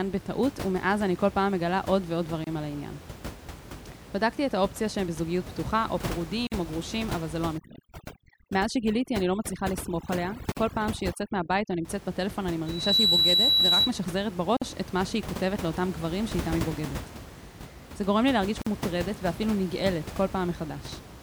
בטעות, ומאז אני כל פעם מגלה עוד ועוד דברים על העניין. בדקתי את האופציה שהם בזוגיות פתוחה, או פרודים, או גרושים, אבל זה לא המקרה. מאז שגיליתי אני לא מצליחה לסמוך עליה, כל פעם שהיא יוצאת מהבית או נמצאת בטלפון אני מרגישה שהיא בוגדת, ורק משחזרת בראש את מה שהיא כותבת לאותם גברים שאיתם היא בוגדת. זה גורם לי להרגיש מוטרדת ואפילו נגאלת כל פעם מחדש.